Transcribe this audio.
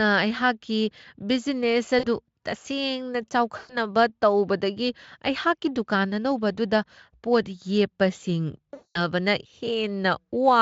ꯑꯩꯍꯥꯛꯀꯤ ꯕꯤꯖꯅꯦꯁ ꯑꯗꯨ ꯇꯁꯦꯡꯅ ꯆꯥꯎꯈꯠꯅꯕ ꯇꯧꯕꯗꯒꯤ ꯑꯩꯍꯥꯛꯀꯤ ꯗꯨꯀꯥꯟ ꯑꯅꯧꯕ ꯑꯗꯨꯗ ꯄꯣꯠ ꯌꯦꯞꯄꯁꯤꯡ ꯄꯥꯟꯅꯕꯅ ꯍꯦꯟꯅ